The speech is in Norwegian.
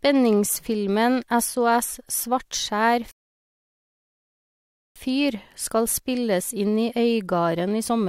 Spenningsfilmen "SOS - Svartskjær fyr" skal spilles inn i Øygarden i sommer.